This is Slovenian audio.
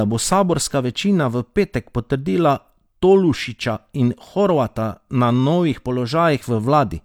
bo saborska večina v petek potrdila Tolušića in Horvata na novih položajih v vladi.